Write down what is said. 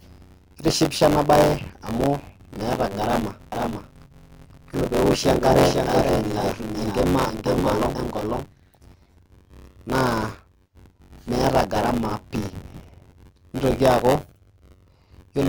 Kitishipisho ena baye amu meeta gharama yiolo pee ewoshi enkare aitumia enkima enkoong' naa meeta gharama pii, naa nitoki aaku yiolo